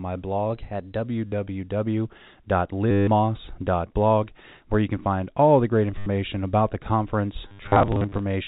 my blog at www.livemaas.blog, where you can find all the great information about the conference, travel information,